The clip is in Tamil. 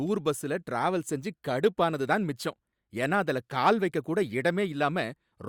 டூர் பஸ்ல டிராவல் செஞ்சு கடுப்பானது தான் மிச்சம், ஏன்னா அதுல கால் வைக்க கூட இடமே இல்லாம